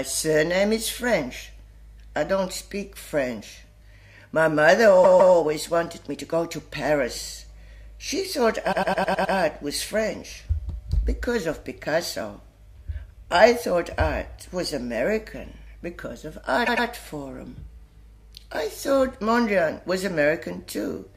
surname is French. I don't speak French. My mother always wanted me to go to Paris. She thought art was French because of Picasso. I thought art was American because of Artforum. I thought Mondrian was American too